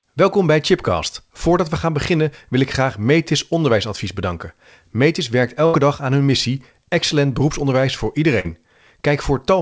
Welkom bij Chipcast. Voordat we gaan beginnen wil ik graag Metis Onderwijsadvies bedanken. Metis werkt elke dag aan hun missie: excellent beroepsonderwijs voor iedereen. Kijk voor tal